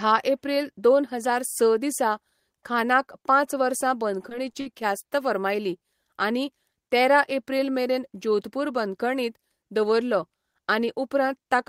धा एप्रिल दोन हजार स दिसा खानाक पांच वर्सां बंदखणीची ख्यास्त फर्मायली आनी तेरा एप्रिल मेरेन जोधपूर बंदखणींत दवरलो आनी उपरांत ताका